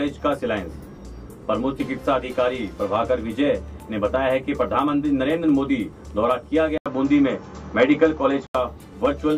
college का सिलाइंस प्रमुख चिकित्सा अधिकारी प्रभाकर विजय ने बताया है कि प्रधानमंत्री नरेंद्र मोदी द्वारा किया गया बूंदी में मेडिकल कॉलेज का वर्चुअल